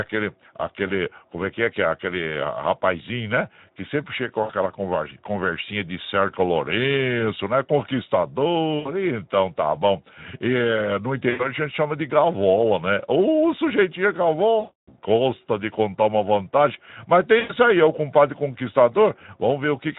aquele, aquele, como é que é que é? Aquele rapazinho, né? Que sempre chega com aquela conversinha de cerca Lourenço isso, né? Conquistador, então tá bom. E, eh, no interior gente chama de gavola, né? O sujeitinho é gavola, gosta de contar uma vantagem. Mas tem esse aí, é o compadre conquistador. Vamos ver o que, que